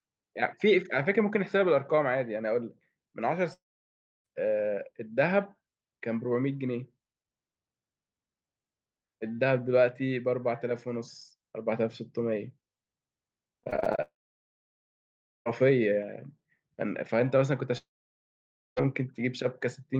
يعني في على فكره ممكن نحسبها بالارقام عادي يعني اقول لك من 10 آه، الذهب كان ب 400 جنيه الذهب دلوقتي ب 4000 ونص 4600 خرافيه يعني فانت مثلا كنت عشان ممكن تجيب شبكه 60